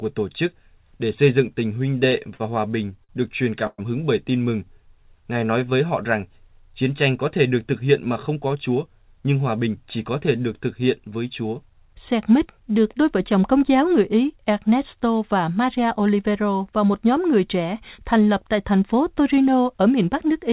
của tổ chức để xây dựng tình huynh đệ và hòa bình được truyền cảm hứng bởi tin mừng. Ngài nói với họ rằng, chiến tranh có thể được thực hiện mà không có Chúa, nhưng hòa bình chỉ có thể được thực hiện với Chúa. Segmit được đôi vợ chồng công giáo người Ý Ernesto và Maria Olivero và một nhóm người trẻ thành lập tại thành phố Torino ở miền Bắc nước